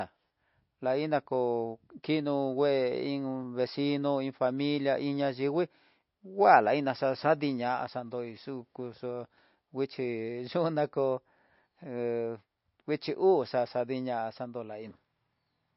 la iná ko kino ngue iin vecino, iin familia iin ña yingui, nguala iin na xa xandiña xanko xi xukuxó, nguixhi xoná ko hé nguixhí uu xa'a xa diña xanto la iná.